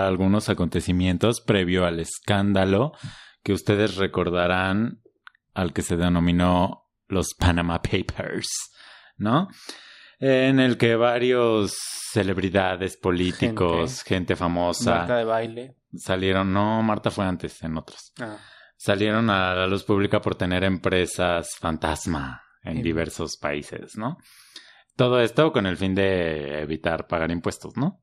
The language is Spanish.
algunos acontecimientos previo al escándalo que ustedes recordarán al que se denominó los Panama Papers, ¿no? En el que varios celebridades políticos, gente, famosa. Marta de baile. Salieron, no, Marta fue antes, en otros. Ah. Salieron a la luz pública por tener empresas fantasma, en diversos países, ¿no? Todo esto con el fin de evitar pagar impuestos, ¿no?